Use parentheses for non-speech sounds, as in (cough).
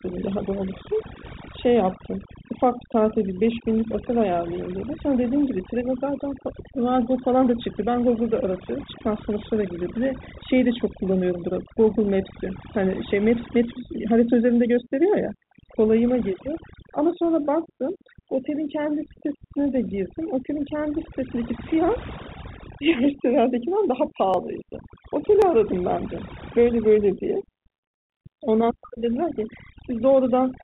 istedim daha doğrusu. Şey yaptım. Ufak bir tatil bir 5 günlük otel ayarlayayım dedim. Sonra dediğin gibi Trivago'dan fa- Trivago falan da çıktı. Ben Google'da aratıyorum. Çıkan sonuçlara göre bir de şeyi de çok kullanıyorum burada. Google Maps'i. Hani şey Maps, Maps harita üzerinde gösteriyor ya. Kolayıma geliyor. Ama sonra baktım. Otelin kendi sitesine de girdim. Otelin kendi sitesindeki fiyat (laughs) diğer sitelerdekinden daha pahalıydı. Oteli aradım ben de. Böyle böyle diye. Ondan sonra dediler ki siz doğrudan